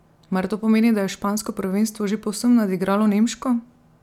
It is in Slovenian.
Mar to pomeni, da je špansko prvenstvo že povsem nadigralo nemško?